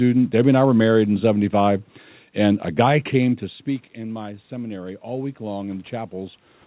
student. Debbie and I were married in 75. And a guy came to speak in my seminary all week long in the chapels